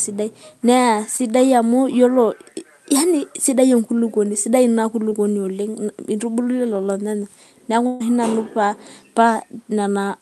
esidai, neaku nene